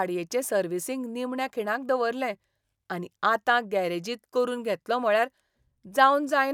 गाडयेचें सर्विसिंग निमण्या खिणाक दवरलें, आनी आतां गॅरेजींत करून घेतलों म्हळ्यार जावन जायना